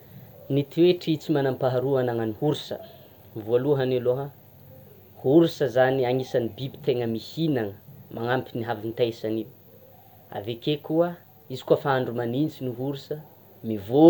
Ny toetry tsy manam-paharoa ananan'ny orsa, voalohany aloha orsa zany anisan'ny biby tegna mihinana, manampy ny havintesany iny, avekeo koa, izy koa fa andro magnitsy ny orsa mivony